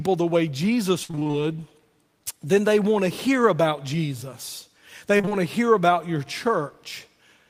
the way Jesus would, then they want to hear about Jesus. They want to hear about your church.